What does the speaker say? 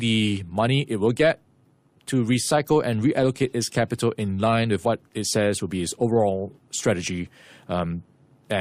the money it will get to recycle and reallocate its capital in line with what it says will be its overall strategy um, and